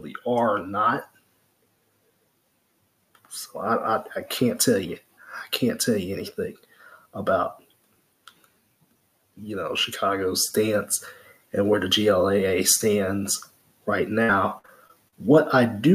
are or not. So I, I, I can't tell you. I can't tell you anything about, you know, Chicago's stance and where the GLAA stands right now what I do